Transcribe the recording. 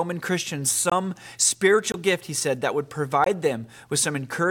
Roman Christians some spiritual gift, he said, that would provide them with some encouragement